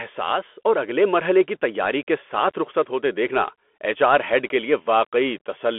احساس اور اگلے مرحلے کی تیاری کے ساتھ رخصت ہوتے دیکھنا ایچ آر ہیڈ کے لیے واقعی تسلی